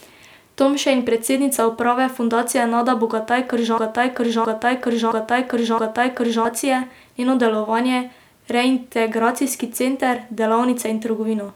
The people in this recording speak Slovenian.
Tomše in predsednica uprave fundacije Nada Bogataj Kržan fundacije, njeno delovanje, reintegracijski center, delavnice in trgovino.